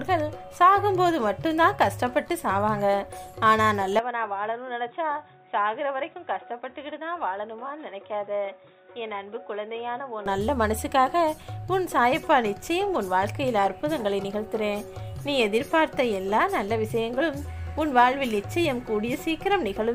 சாகும்போது மட்டும்தான் கஷ்டப்பட்டு சாவாங்க ஆனால் நல்லவனாக வாழணும்னு நினச்சா சாகிற வரைக்கும் கஷ்டப்பட்டுக்கிட்டு தான் வாழணுமான்னு நினைக்காத என் அன்பு குழந்தையான உன் நல்ல மனசுக்காக உன் சாயப்பா நிச்சயம் உன் வாழ்க்கையில் அற்புதங்களை நிகழ்த்துறேன் நீ எதிர்பார்த்த எல்லா நல்ல விஷயங்களும் உன் வாழ்வில் நிச்சயம் கூடிய சீக்கிரம் நிகழும்